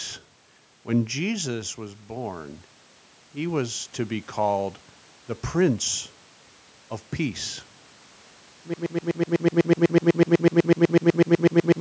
When Jesus was born, he was to be called the Prince of Peace. Let me